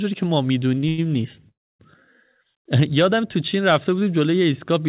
که ما میدونیم نیست یادم تو چین رفته بودیم جلوی ایستگاه